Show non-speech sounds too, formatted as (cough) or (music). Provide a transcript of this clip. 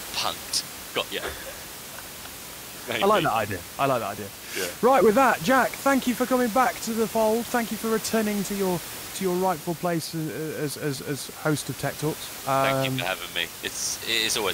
punked. Got yeah. (laughs) Maybe. I like that idea. I like that idea. Yeah. Right, with that, Jack, thank you for coming back to the fold. Thank you for returning to your to your rightful place uh, as as, as host of Tech Talks. Um, thank you um, for having me. It's it's always